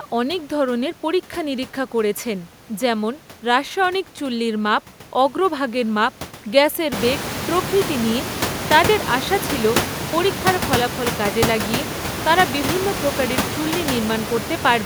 অনেক ধরনের পরীক্ষা নিরীক্ষা করেছেন, যেমন রাসায়নিক চুল্লির মাপ, অগ্রভাগের মাপ, গ্যাসের বেগ প্রভৃতি নিয়ে, তাঁদের আশা ছিল, পরীক্ষার ফলাফল কাজে লাগিয়ে তাঁরা বিভিন্ন প্রকারের চুল্লি নির্মাণ করতে পারবেন।